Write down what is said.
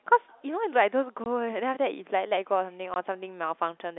cause you know it's like those go then after that it's like let go or something or something malfunction